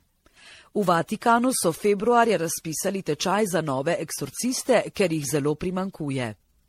V Vatikanu so februarja razpisali tečaj za nove eksorciste, ker jih zelo primanjkuje.